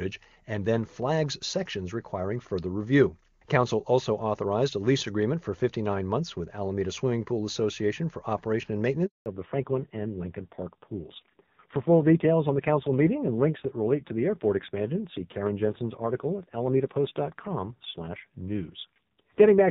footage and then flags sections requiring further review. Council also authorized a lease agreement for 59 months with Alameda Swimming Pool Association for operation and maintenance of the Franklin and Lincoln Park pools. For full details on the council meeting and links that relate to the airport expansion, see Karen Jensen's article at alamedapost.com/news. Getting back